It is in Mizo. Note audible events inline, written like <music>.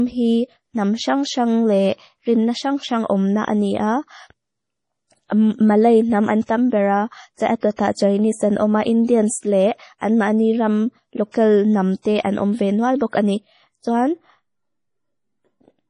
ramhi namshan shang le. Rinnashan shang om na ane a. <hesitation> Malay nam an tambera. Taekata jainis an oma indians le. An ma ani ram lokal namte an om venual bok ane. Tuan <hesitation>